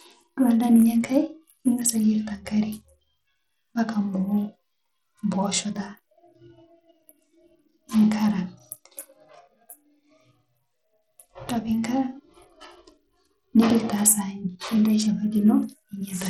enkae ningas eyier tenkare omeku ore peku ningarag nipik taa sahani ninosie shapati eno